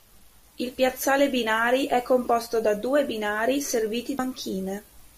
Il piazzale binari è composto da due binari serviti da banchine.